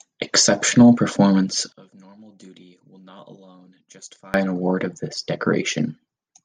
Exceptional performance of normal duty will not alone justify an award of this decoration.